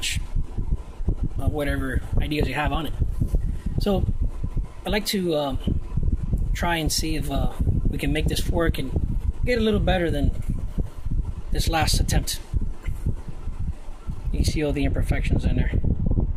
much uh, whatever ideas you have on it. So I like to. Um, try and see if uh, we can make this work and get a little better than this last attempt. You see all the imperfections in there.